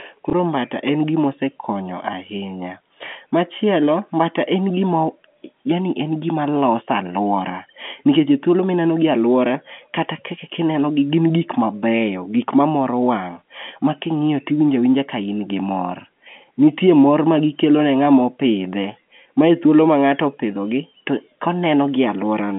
Koro mbata en gima osekonyo ahinya. Machielo mbata en gima, yaani en gim aloso aluora nikech e thuolo mineno gi e aluora kata kineno gi gin gik mabeyo, gik mamoro wang ma kingiyo angiya tiwinjo ka in gi mor. Nitie mor magikelo ne ngama opidhe ma e thuolo ma ngato opidhogi to ka oneno gi e aluora